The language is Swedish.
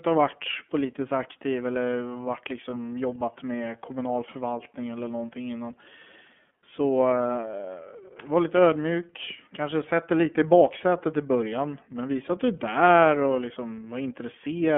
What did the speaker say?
inte har varit politiskt aktiv eller varit liksom jobbat med kommunal förvaltning eller någonting innan. Så eh, var lite ödmjuk, kanske sätt dig lite i baksätet i början. Men visa att du är där och liksom var intresserad.